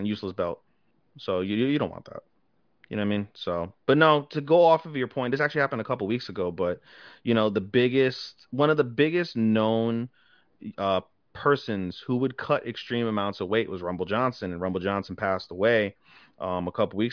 useless belt. So you you don't want that. You know what I mean? So, but no, to go off of your point, this actually happened a couple weeks ago, but you know, the biggest, one of the biggest known uh, persons who would cut extreme amounts of weight was Rumble Johnson, and Rumble Johnson passed away um, a couple weeks